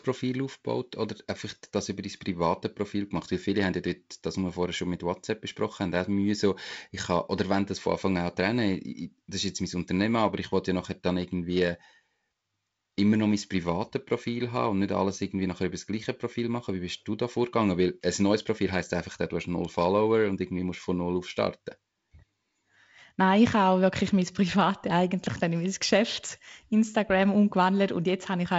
Profil aufgebaut oder einfach das über dein privates Profil gemacht? Weil viele haben ja dort, das wir vorher schon mit WhatsApp besprochen haben, auch Mühe so, ich kann, oder wenn das von Anfang an trennen, ich, das ist jetzt mein Unternehmen, aber ich wollte ja nachher dann irgendwie immer noch mein privates Profil haben und nicht alles irgendwie nachher über das gleiche Profil machen. Wie bist du da vorgegangen? Weil ein neues Profil heisst einfach, du hast null Follower und irgendwie musst du von null auf starten. Nein, ich habe auch wirklich mein Private eigentlich dann in mein Geschäfts Instagram umgewandelt und jetzt habe ich